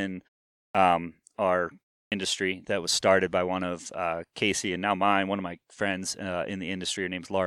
um, our industry that was started by one of uh, Casey and now mine, one of my friends uh, in the industry. Her name's Laura